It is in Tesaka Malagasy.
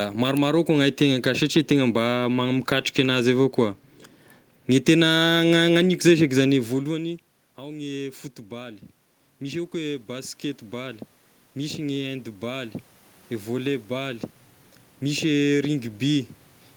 da maromaro ao koa ny haintegna ka satria tegna mba ma- mikatrika anazy avao koa, ny tegna na- naniko zay zeky za ny voalohany ao gne football-y, misy ao koa e basket ball, misy gne hand ball, e voley ball, misy e rugby,